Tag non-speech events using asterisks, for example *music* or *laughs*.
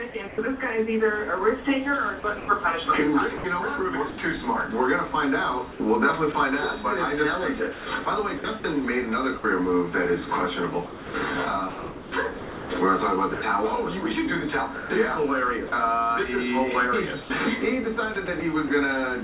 and so this guy is either a risk taker or a glutton for punishment. And, you know, Ruben is too smart. We're gonna find out. We'll definitely find out. but I just, talented. By the way, Justin made another career move that is questionable. Um, *laughs* we're gonna talk about the towel. Oh, we should do the towel. This yeah. is hilarious. Uh, this is he, hilarious. *laughs* He decided that he was gonna